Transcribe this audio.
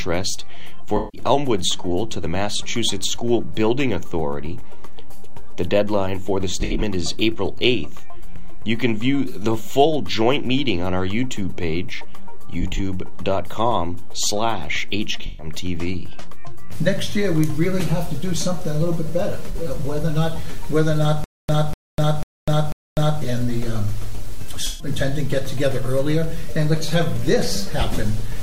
interest for Elmwood School to the Massachusetts School Building Authority. The deadline for the statement is April 8th, you can view the full joint meeting on our YouTube page, youtube.com slash hcamtv. Next year, we really have to do something a little bit better. Uh, whether or not, whether or not the, and the um, superintendent get together earlier, and let's have this happen